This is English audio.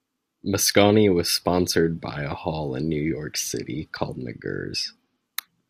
Mosconi was sponsored by a hall in New York City called McGirr's.